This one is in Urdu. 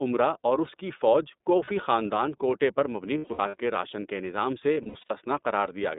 امرا اور اس کی فوج کو فی خاندان کوٹہ پر مبنی خوراک کے راشن کے نظام سے مستثنیٰ قرار دیا